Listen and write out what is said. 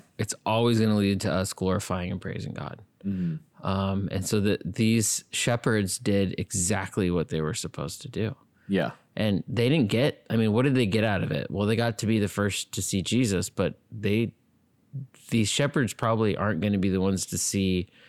It's always going to lead to us glorifying and praising God. Mm-hmm. Um, and so that these shepherds did exactly what they were supposed to do. Yeah. And they didn't get, I mean, what did they get out of it? Well, they got to be the first to see Jesus, but they these shepherds probably aren't going to be the ones to see